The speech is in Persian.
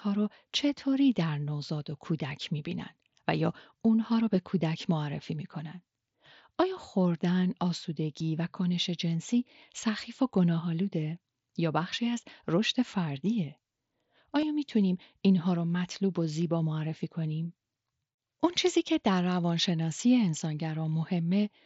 رو چطوری در نوزاد و کودک میبینن و یا اونها رو به کودک معرفی میکنن آیا خوردن، آسودگی و کنش جنسی سخیف و گناهالوده یا بخشی از رشد فردیه؟ آیا میتونیم اینها رو مطلوب و زیبا معرفی کنیم؟ اون چیزی که در روانشناسی انسانگرا مهمه